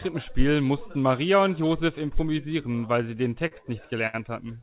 Krippenspiel mussten Maria und Joseph improvisieren, weil sie den Text nicht gelernt hatten.